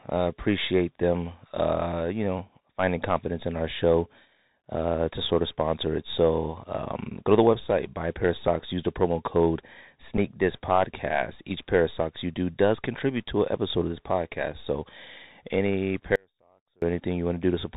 Uh, appreciate them, uh, you know, finding confidence in our show uh, to sort of sponsor it. So um, go to the website, buy a pair of socks, use the promo code Sneak Diss Podcast. Each pair of socks you do does contribute to an episode of this podcast. So any pair or anything you want to do to support